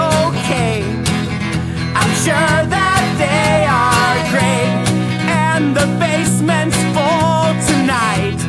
okay. I'm sure that they are great, and the basement's full tonight.